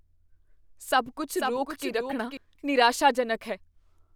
ਸਭ ਕੁੱਝ ਰੋਕ ਕੇ ਰੱਖਣਾ ਨਿਰਾਸ਼ਾਜਨਕ ਹੈ।